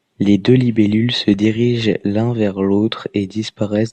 Les deux Libellule se dirigent l'un vers l'autre et disparaissent